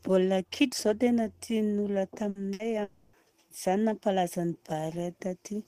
baolina kitra zao no tena tian'olona taminay izany nampalaza ny barea taty.